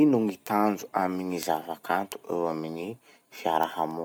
Ino gny tanjo amy gny zava-kanto eo amy gny fiarahamony?